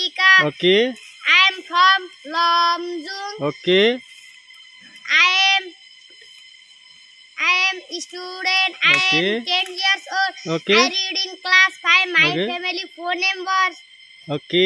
Bika. Okay. I am from Lamjung. Okay. I am I am student. Okay. I am 10 years old. Okay. I read in class 5. My okay. family phone numbers. Okay,